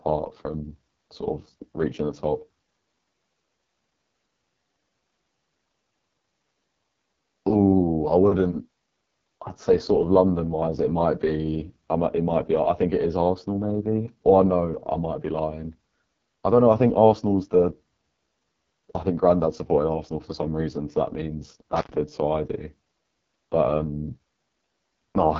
apart from sort of reaching the top. Ooh, I wouldn't. I'd say sort of London wise, it might be. I might. It might be. I think it is Arsenal, maybe. Or no, I might be lying. I don't know. I think Arsenal's the. I think Grandad supported Arsenal for some reason, so that means Dad did, so I do. But um, no,